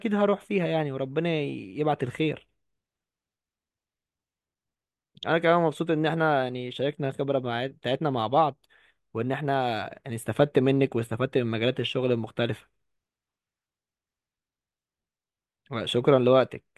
أكيد هروح فيها يعني وربنا ي- يبعت الخير أنا كمان مبسوط إن إحنا يعني شاركنا الخبرة مع- بتاعتنا مع بعض وإن إحنا يعني استفدت منك واستفدت من مجالات الشغل المختلفة شكرا لوقتك